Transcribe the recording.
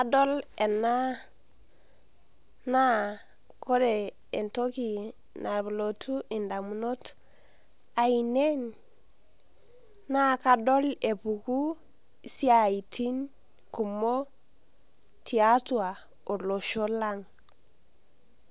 tanadol ena naa, kore entoki nalotu indamunot ainei, naa kadol epuku isiaitin kumok tiatua olosho lang'.